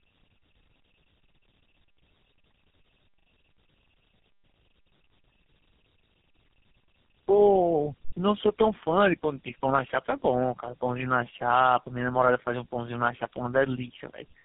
Pô, não sou tão fã de pão de queijo. Pão na chapa é bom, cara. Pãozinho na chapa. Minha namorada faz um pãozinho na chapa, uma delícia, velho.